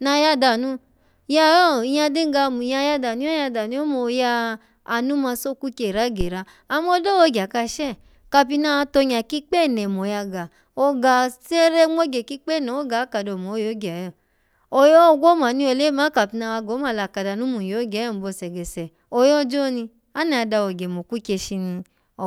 na ya danu yayo nyya mun ya ga danu go, ya danu yo man oya? Anu ma so kwukye era gera amma odo wogya kasha, kabi na tonya kikpo ene moya ga, oga sere mogye kikpo ene ho ga akado moyogya yo oyogwu okado manu yole ma yo kapi na ga omala kada nu mun yogya yo nbose gese, oyoji oni? Ano ya dawogye mo kwukye shini